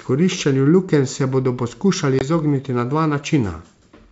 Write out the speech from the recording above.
Izkoriščanju lukenj se bodo poskušali izogniti na dva načina.